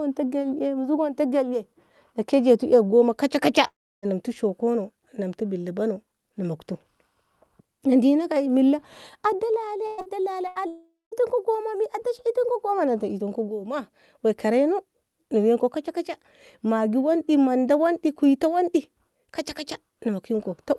mu zugonto gaiye na kaje tu ey gomma kashakasha minti shokunno minti binu bano na mukto na dina ka milla ada lale ada lale ada ishinte goma bi nada na ikonti gomma wei kareno na weiti kashakasha magi wanɗi manda wanɗi kuita wanɗi kashakasha na mekinko